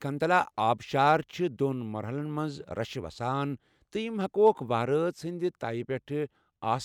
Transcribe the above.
كُنتلا آبشار چھِ دون مرحلن منز رشہٕ وسان تہٕ یم ہیكوكھ، وہرۭٲژ ہندِ تیہ پیٹھ